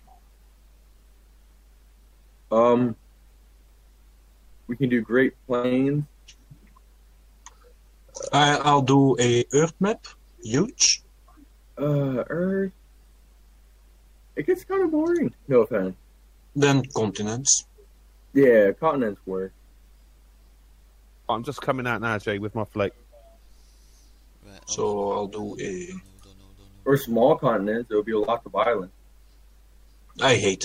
Um, we can do Great Plains. I, I'll do a Earth map. Huge. Uh, Earth. It gets kind of boring. No offense. Then continents. Yeah, continents work. I'm just coming out now, Jay, with my flake. So um, I'll do a. Or small continents, there will be a lot of islands. I hate to